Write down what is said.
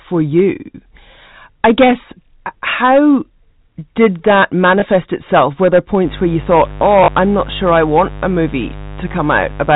for you. I guess, how did that manifest itself? Were there points where you thought, oh, I'm not sure I want a movie to come out about